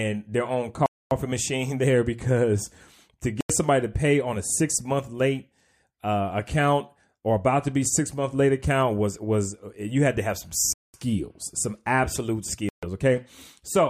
and their own coffee machine there because to get somebody to pay on a six month late uh, account or about to be six month later count was was you had to have some skills, some absolute skills. Okay, so